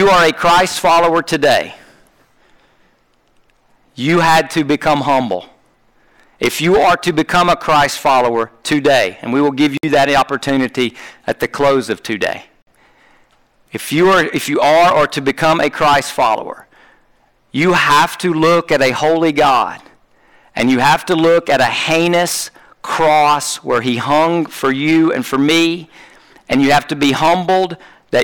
you are a Christ follower today, you had to become humble. If you are to become a Christ follower today, and we will give you that opportunity at the close of today. If you are if you are or to become a Christ follower, you have to look at a holy God and you have to look at a heinous cross where he hung for you and for me and you have to be humbled that